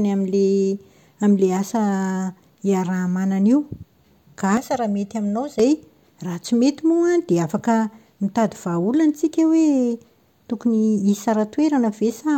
amin'ilay amin'ilay asa iaraha-manana io. Ka asa raha mety aminao izay? Raha tsy mety moa an, dia afaka mitady vahaolana isika hoe tokony hisara-toerana ve sa